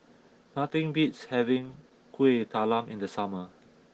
nothing beats having Kuih Talam in the summer